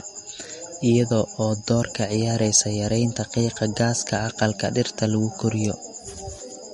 iyada oo door ka ciyaaraysa yaraynta qiiqa gaaska aqalka dhirta lagu koriyo.